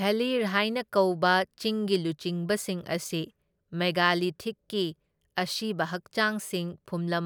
ꯚꯦꯂꯤꯔ ꯍꯥꯏꯅ ꯀꯧꯕ ꯆꯤꯡꯒꯤ ꯂꯨꯆꯤꯡꯕꯁꯤꯡ ꯑꯁꯤ ꯃꯦꯒꯥꯂꯤꯊꯤꯛꯀꯤ ꯑꯁꯤꯕ ꯍꯛꯆꯥꯡꯁꯤꯡ ꯐꯨꯝꯂꯝꯕ